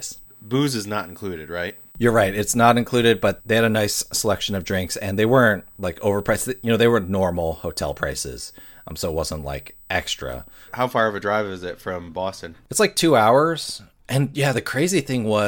Booze is not included, right? You're right. It's not included, but they had a nice selection of drinks and they weren't like overpriced. You know, they were normal hotel prices. Um, so it wasn't like extra. How far of a drive is it from Boston? It's like two hours. And yeah, the crazy thing